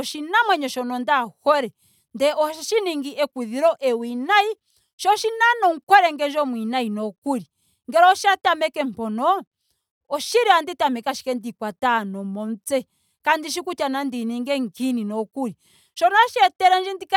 oshinamwenyo shono ndaa hole. Ndee ohashi ningi ekudhilo ewinayi sho oshina nomukwelengendjo omwiinayi nokuli. Ngele osha tameke mpono. oshili ohandi tameke ashike ndiikwata nomomutse. Kandishi kutya nandi ninge ngiini nokuli. Shono hashi etelendje ndi kale